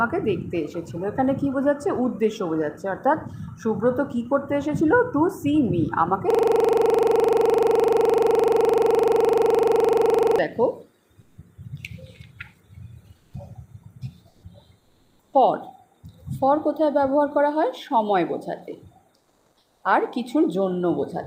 আমাকে দেখতে এসেছিল এখানে কি বোঝাচ্ছে উদ্দেশ্য বোঝাচ্ছে অর্থাৎ সুব্রত কি করতে এসেছিল টু সি মি আমাকে দেখো ফর ফর কোথায় ব্যবহার করা হয় সময় বোঝাতে আর কিছুর জন্য বোঝাতে